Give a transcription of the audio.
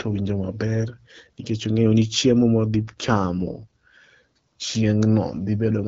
to owinjo maber nikech ongeyo ni chiemo modhi chamo chieng'no dhi bedo